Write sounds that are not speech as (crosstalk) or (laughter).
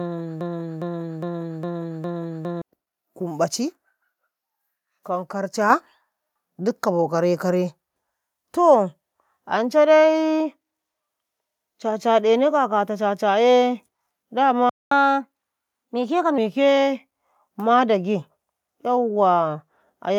(hesitation) kumbaci, kankarca giɗ kabo karai-karai toh ancaidai caca ɗeneka akata cacaye dama mike ka mike ma dage yauwa a